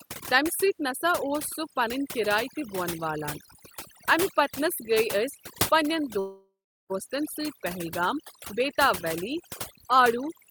تَمہِ سۭتۍ نَسا اوس سُہ پَنٕنۍ کِرایہِ تہِ بوٚن والان اَمہِ پَتَنَس گٔیے أسۍ پَنٛنٮ۪ن دوستَن سۭتۍ پَہلگام بیتاب ویلی آڑو